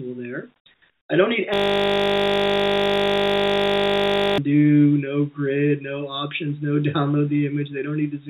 there. I don't need undo, no grid, no options, no download the image. They don't need to zoom